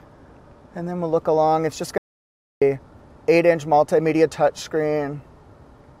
And then we'll look along. It's just going the 8-inch multimedia touchscreen,